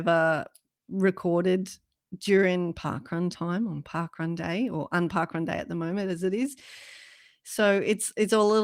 ever recorded during parkrun time on parkrun day or unparkrun day at the moment as it is. So it's it's all a little